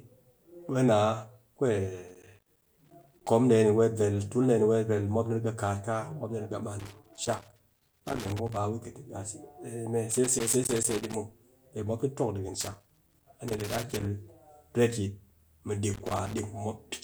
ɓe ka naa kom dee ni weet ver, tul ɗee ni weet ver, mopni riga kat kaat mop poo kushak, ba mee ngu ki wit se se se ɗi muw pe pe mop ni tong dikin shak. A ni le daa kel retyit pe ɗik kwa ku mop ni